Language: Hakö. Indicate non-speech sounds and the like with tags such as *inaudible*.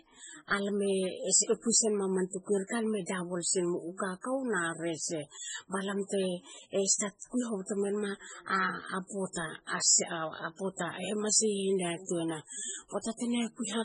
alame kui senma man tukui rke alame dabol sinum u kakou na rese. Balam te stat kui hoboto menma a *hesitation* pota mas hihinatuena. Pota te kui